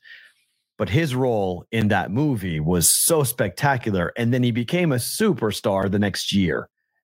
but his role in that movie was so spectacular. And then he became a superstar the next year